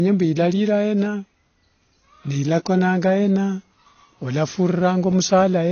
mbu ilariranga yena ni ilakonanga yena olafuriranga musala